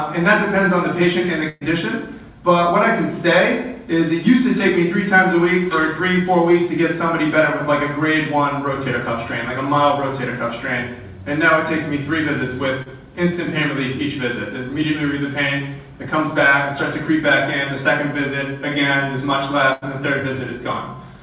and that depends on the patient and the condition. But what I can say is it used to take me three times a week for three, four weeks to get somebody better with like a grade one rotator cuff strain, like a mild rotator cuff strain. And now it takes me three visits with instant pain relief each visit. It immediately relieves the pain, it comes back, it starts to creep back in, the second visit, again, is much less, and the third visit, it's gone.